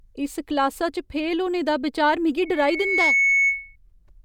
इस क्लासा च फेल होने दा बिचार मिगी डराई दिंदा ऐ।